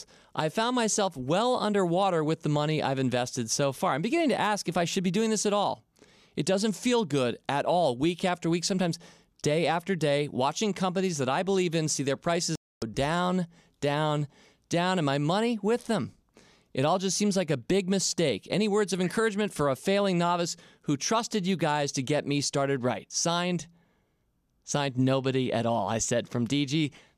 I found myself well underwater with the money I've invested so far. I'm beginning to ask if I should be doing this at all. It doesn't feel good at all, week after week, sometimes day after day, watching companies that I believe in see their prices down, down, down and my money with them. It all just seems like a big mistake. Any words of encouragement for a failing novice who trusted you guys to get me started right? Signed, signed nobody at all, I said from DG.